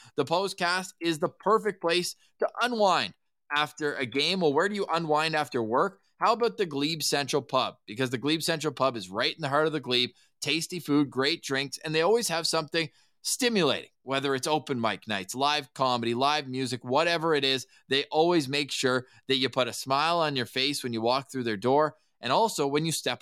The postcast is the perfect place to unwind after a game? Well, where do you unwind after work? How about the Glebe Central Pub? Because the Glebe Central Pub is right in the heart of the Glebe. Tasty food, great drinks, and they always have something stimulating, whether it's open mic nights, live comedy, live music, whatever it is. They always make sure that you put a smile on your face when you walk through their door and also when you step